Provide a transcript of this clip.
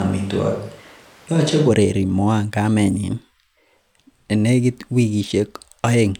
amitwogik, yoche koreri moaan kamenyin nekit wikisiek oeng